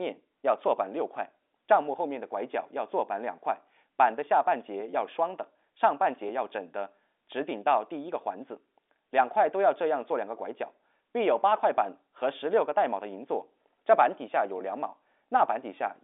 面，要做板六块。账目后面的拐角要做板两块，板的下半截要双的，上半截要整的，直顶到第一个环子，两块都要这样做两个拐角。必有八块板和十六个带卯的银座，这板底下有两卯，那板底下